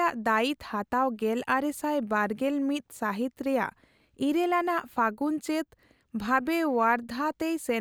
ᱨᱮᱭᱟᱜ ᱫᱟᱭᱤᱛ ᱦᱟᱛᱟᱣ ᱜᱮᱞᱟᱨᱮᱥᱟᱭ ᱵᱟᱨᱜᱮᱞᱢᱚᱛ ᱥᱟᱹᱦᱤᱛ ᱨᱮᱭᱟᱜ ᱤᱨᱟᱹᱞ ᱟᱱᱟᱜ ᱯᱷᱟᱜᱩᱱᱼᱪᱟᱹᱛ ᱵᱷᱟᱵᱮ ᱳᱣᱟᱨᱫᱷᱟ ᱛᱮᱭ ᱥᱮᱱ